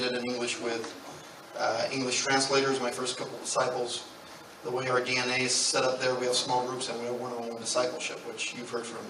it in English with uh, English translators. My first couple disciples, the way our DNA is set up there, we have small groups and we have one-on-one discipleship, which you've heard from